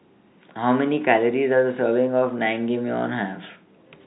How Many Calories Does A Serving of Naengmyeon Have